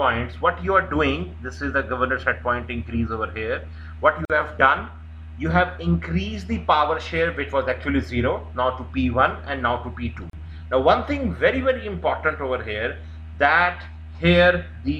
points what you are doing this is the governor set point increase over here what you have done you have increased the power share which was actually zero now to p1 and now to p2 now one thing very very important over here that here the